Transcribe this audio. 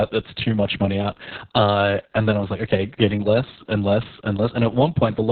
That's too much money out. Uh, and then I was like, okay, getting less and less and less. And at one point, the